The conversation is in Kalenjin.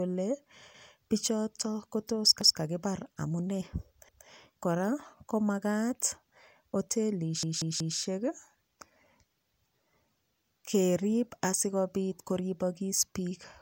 kole pichoto kotos kakipar amunee kora komak hotelishek kerip asikopit koripokis piik